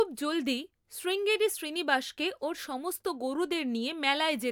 খুব জলদি শ্রীঙ্গেরি শ্রীনিবাসকে ওর সমস্ত গরুদের নিয়ে মেলায়